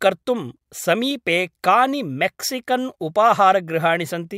कर्तुं समीपे कानि मेक्सिकन्उपाहारगृहाणि सन्ति?